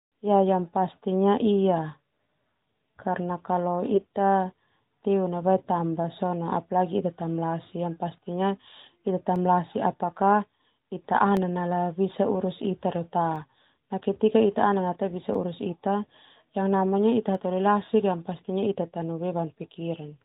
Yang pastinya ia karena ita tamalasi ita ana na taurus ita sona pasti ita tanu beban pikiran.